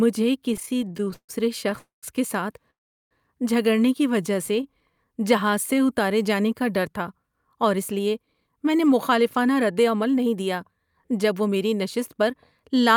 مجھے کسی دوسرے شخص کے ساتھ جھگڑنے کی وجہ سے جہاز سے اتارے جانے کا ڈر تھا اور اس لیے میں نے مخالفانہ ردعمل نہیں دیا جب وہ میری نشست پر لات